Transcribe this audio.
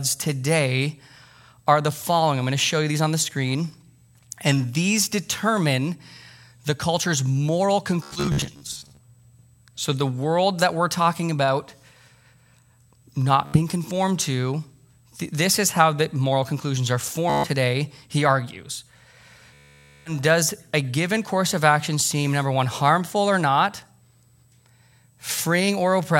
today are the following. I'm going to show you these on the screen. And these determine the culture's moral conclusions. So, the world that we're talking about not being conformed to, th- this is how the moral conclusions are formed today, he argues. does a given course of action seem, number one, harmful or not, freeing or